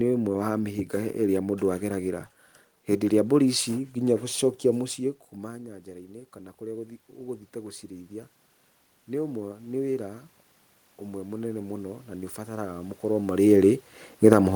nĩ ũmwe wa mĩhĩnga ĩrĩa mũndũ ageragĩra. Hindĩ ĩrĩa mbũri ici nginya gũcokia mũciĩ kuma nyanjara-inĩ kana kũrĩa ũgũthiĩte gũciriithia nĩ ũmwe nĩ wĩra ũmwe mũnene mũno na nĩ ũbataraga mũkorwo mũrĩ erĩ nĩ getha